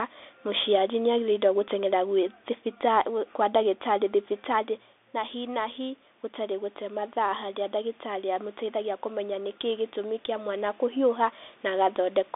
mũciari nĩ agĩrĩirwo gũteng'era gwĩ thibita gwa ndagĩtarĩ thibitarĩ, na hi na hi gũtarĩ gũte mathaa harĩa ndagĩtarĩ amũteithagia kũmenya nĩkĩ gĩtũmi kĩa mwana kũhiũha, na agathondekwo